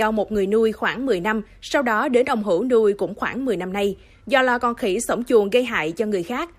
do một người nuôi khoảng 10 năm, sau đó đến ông Hữu nuôi cũng khoảng 10 năm nay. Do lo con khỉ sống chuồng gây hại cho người khác